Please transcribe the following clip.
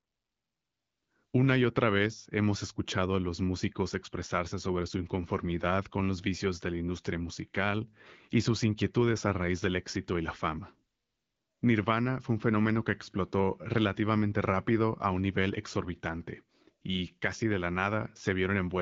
Una y otra vez hemos escuchado a los músicos expresarse sobre su inconformidad con los vicios de la industria musical y sus inquietudes a raíz del éxito y la fama. Nirvana fue un fenómeno que explotó relativamente rápido a un nivel exorbitante, y casi de la nada se vieron envueltos